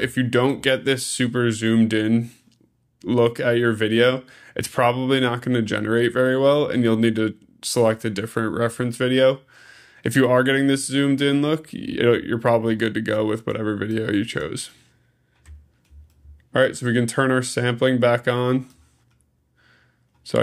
if you don't get this super zoomed in look at your video, it's probably not going to generate very well and you'll need to select a different reference video. If you are getting this zoomed in look, you're probably good to go with whatever video you chose. All right, so we can turn our sampling back on. So